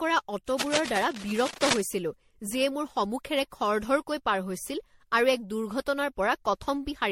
কৰা অটোবোৰৰ দ্বাৰা বিৰক্ত হৈছিলো যিয়ে মোৰ সমুখেৰে খৰধৰকৈ পাৰ হৈছিল আৰু এক দুৰ্ঘটনাৰ পৰা কথমপি